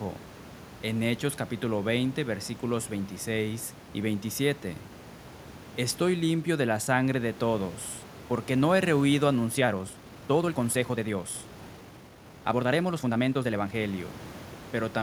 dijo en Hechos capítulo 20 versículos 26 y 27, Estoy limpio de la sangre de todos, porque no he rehuido anunciaros todo el consejo de Dios. Abordaremos los fundamentos del Evangelio pero